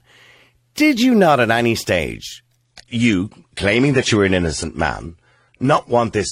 Did you not at any stage, you claiming that you were an innocent man, not want this